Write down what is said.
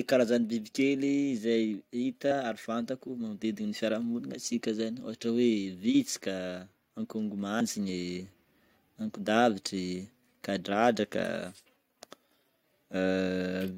karazany biby kely izay hita ary fantako magnodidiny ny fiarahamogninantsika zany ôhatra hoe vitsika, akongo mantsigny, akondavitry, kadradraka,